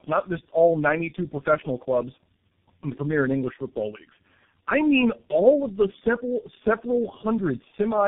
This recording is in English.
not just all 92 professional clubs in the Premier and English football leagues. I mean all of the several several hundred semi